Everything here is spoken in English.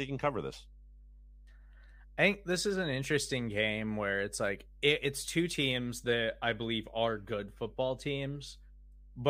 they can cover this. I think this is an interesting game where it's like it, it's two teams that I believe are good football teams,